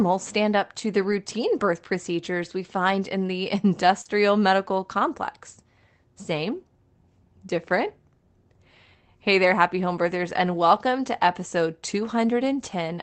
stand up to the routine birth procedures we find in the industrial medical complex? Same? Different? Hey there, happy home birthers, and welcome to episode 210